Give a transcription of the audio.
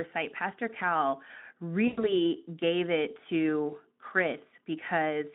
Sight, Pastor Cal really gave it to Chris because